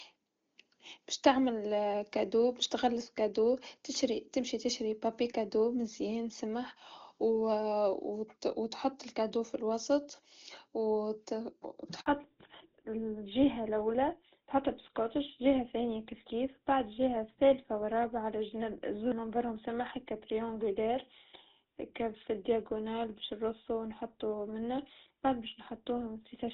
باش تغلق هديه تشري تمشي تشري ورق الهدايا، مزيان سمح و و تحط الهديه في الوسط و ت-نحط جيها لولا تحط سكوتش، جيها ثانيا كيف كيف، بعد جيها ثالثا و رابعا، لجناب سمح هاكا ثلاثي هاكا في القطري باش نرسو و نحطو منه، بعد باش نحطوهم في كيس